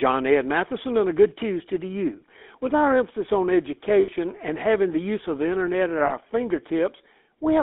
John Ed Mathison, and a good Tuesday to you. With our emphasis on education and having the use of the internet at our fingertips, we have